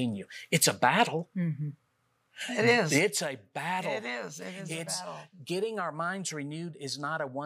It's a battle. Mm-hmm. It is. It's a battle. It is. It is it's, a battle. Getting our minds renewed is not a one